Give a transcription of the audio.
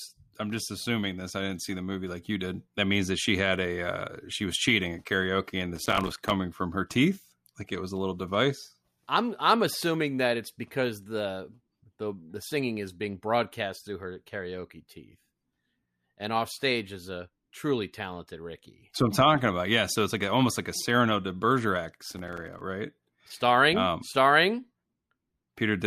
I'm just assuming this. I didn't see the movie like you did. That means that she had a uh, she was cheating at karaoke, and the sound was coming from her teeth, like it was a little device. I'm I'm assuming that it's because the the the singing is being broadcast through her karaoke teeth, and off stage is a truly talented Ricki. So I'm talking about yeah. So it's like a, almost like a Cyrano de Bergerac scenario, right? Starring, um, starring Peter